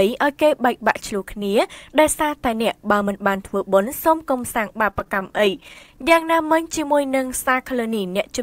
ីឲ្យគេបែកបាក់ឈ្លោះគ្នាដែលសារតែអ្នកបើមិនបានធ្វើបុណ្យសូមកុំសាងបាបកម្មអីយ៉ាងណាមិញជាមួយនឹងសារក្លឺនីអ្នកជ